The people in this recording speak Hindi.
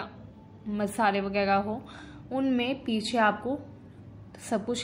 मसाले वगैरह हो उनमें पीछे आपको सब कुछ